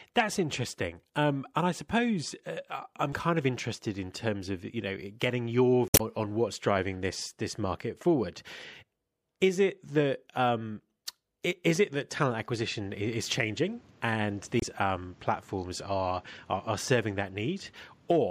That's interesting, um, and I suppose uh, I'm kind of interested in terms of you know getting your on, on what's driving this this market forward. Is it that um, is it that talent acquisition is changing and these um, platforms are, are, are serving that need,